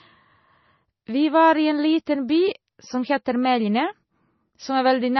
Vi var i en liten by som heter Meljine, som er veldig